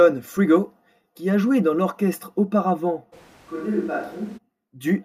John Frigo qui a joué dans l'orchestre auparavant connait le patron du